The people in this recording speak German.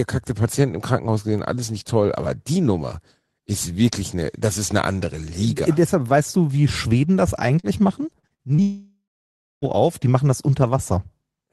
eingekackte Patienten im Krankenhaus gesehen, alles nicht toll. Aber die Nummer ist wirklich eine, das ist eine andere Liga. Äh, deshalb weißt du, wie Schweden das eigentlich machen? Niemand so auf, die machen das unter Wasser.